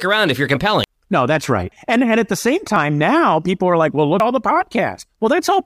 around if you're compelling. No, that's right. And and at the same time, now people are like, well, look all the podcasts. Well, that's all